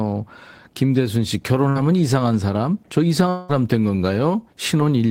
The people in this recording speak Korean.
김대순 씨 결혼하면 이상한 사람? 저 이상한 사람 된 건가요? 신혼